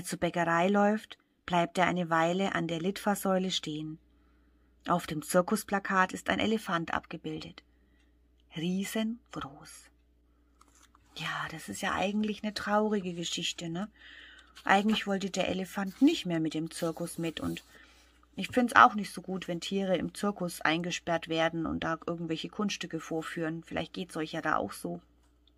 zur Bäckerei läuft, bleibt er eine Weile an der Litfaßsäule stehen. Auf dem Zirkusplakat ist ein Elefant abgebildet. Riesengroß. Ja, das ist ja eigentlich eine traurige Geschichte, ne? Eigentlich wollte der Elefant nicht mehr mit dem Zirkus mit und ich finde es auch nicht so gut, wenn Tiere im Zirkus eingesperrt werden und da irgendwelche Kunststücke vorführen. Vielleicht geht es euch ja da auch so.